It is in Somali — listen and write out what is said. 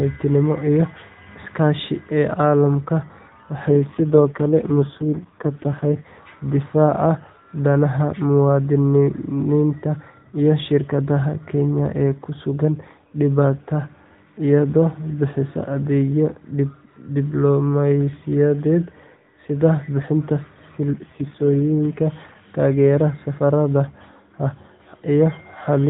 saaxiibtinimo iyo iskaashi ee caalamka. Waxay sidoo kale mas'uul ka tahay difaaca danaha muwaadiniinta iyo shirkadaha Kenya ee ku sugan dibadda, iyadoo bixisa adeegyo diblomaasiyadeed sida bixinta fiisooyinka, taageerada safaaradaha, iyo